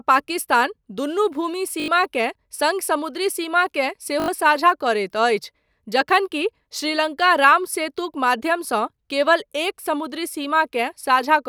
पाकिस्तान दुनू भूमि सीमाकेँ सङ्ग समुद्री सीमाकेँ सेहो साझा करैत अछि जखन कि श्रीलङ्का राम सेतुक माध्यमसँ केवल एक समुद्री सीमाकेँ साझा